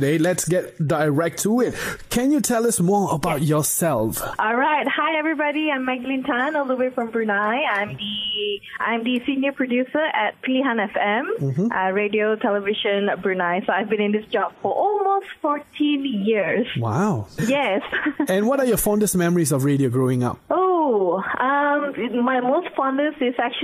today, let's get direct to it. Can you tell us more about yourself? All right. Hi, everybody. I'm Magdalene Tan, all the way from Brunei. I'm the I'm the senior producer at Pilihan FM, mm-hmm. uh, radio, television, Brunei. So I've been in this job for almost 14 years. Wow. Yes. and what are your fondest memories of radio growing up? Oh, Oh, um, my most fondest is